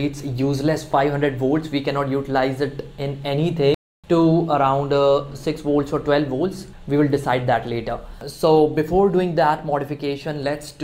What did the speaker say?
useless 500 volts we cannot utilize it in anything to around uh, 6 volts or 12 volts we will decide that later so before doing that modification let's do